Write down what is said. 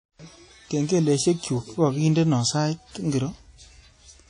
Kengeleshekchuk kogagindeno sait ngiro